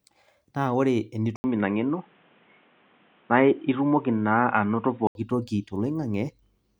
. Naa ore tenitum ina ngeno naa itumoki naa anoto pooki toki toloingange